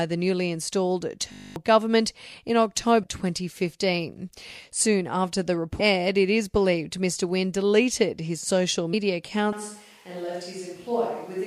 the newly installed Turnbull government in October 2015. Soon after the report aired, it is believed Mr. Wynne deleted his social media accounts and left his employ with the